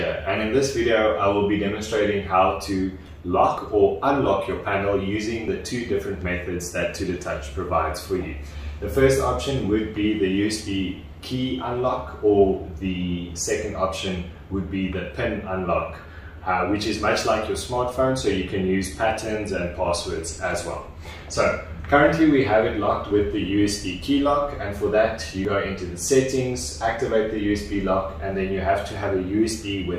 here and in this video I will be demonstrating how to lock or unlock your panel using the two different methods that tutortouch provides for you. The first option would be the USB key unlock or the second option would be the pin unlock uh, which is much like your smartphone so you can use patterns and passwords as well. So Currently we have it locked with the USB key lock and for that you go into the settings, activate the USB lock and then you have to have a USB with